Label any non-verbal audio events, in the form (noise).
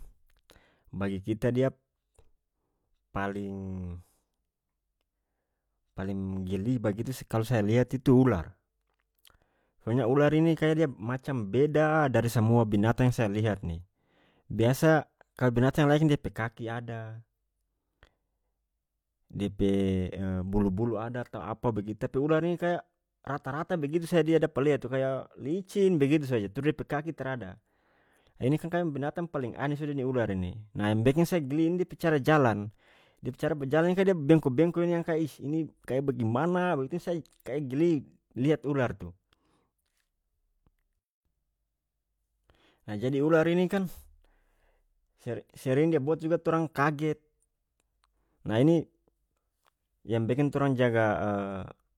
bagi kita dia paling-paling geli bagitu kalu saya lihat itu ular (unintelligible) ini kaya macam beda dari samua binatang yang saya lihat ini biasa kalu binatang yang lain ini dia pe kaki ada dia pe (hesitation) bulu bulu ada ka apa bagitu tapi ular ini kaya rata rata begitu saya (unintelligible) dapalia itu kaya licin begitu saja trus dia pe kaki trada ini kan binatang paleng aneh sudah ular ini nah yang bikin saya geli ini dia pe cara jalan dia pe cara bajalan ini kaya bengko bengko ini yang kaya (hesitation) ini kaya bagimana bagitu ini saya (hesitation) kaya geli lihat ular tu jadi ular ini kan (noise) se-sering dia buat juga dia buat torang kaget nah ini yang bikin torang jaga (hesitation) (hesitation)